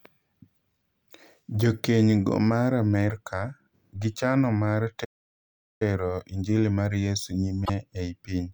Jokeny go mar Amerka "Gichano mar tero injili mar Yesu nyime ei piny"